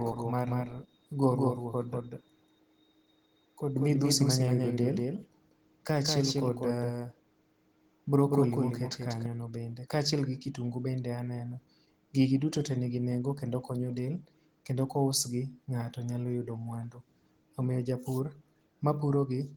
tekruok mar gorruok kod kod midhusi manyalo yudo del, kaachiel kod brocolli moket kanyo no bende, kaachiel gi kitungu bende aneno. Gigi duto te nigi nengo kendo konyo del. Kendo kous gi ngáto nyalo yudo mwandu. Omiyo japur mapuro gi